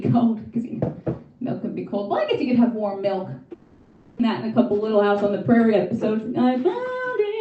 cold? Because you know, milk can be cold. Well, I guess you could have warm milk. that in a couple Little House on the Prairie episodes. I found